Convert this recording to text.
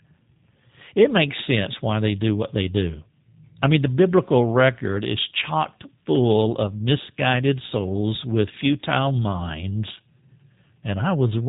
It makes sense why they do what they do. I mean, the biblical record is chocked full of misguided souls with futile minds, and I was